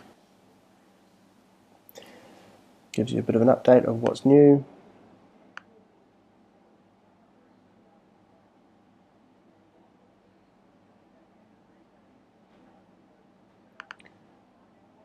gives you a bit of an update of what's new.